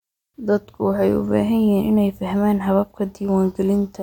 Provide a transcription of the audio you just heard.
Dadku waxay u baahan yihiin inay fahmaan hababka diiwaangelinta.